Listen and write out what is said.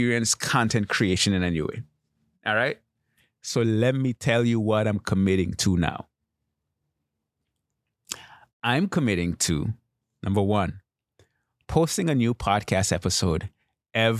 content creation in a new way. All right. So let me tell you what I'm committing to now. I'm committing to number one, posting a new podcast episode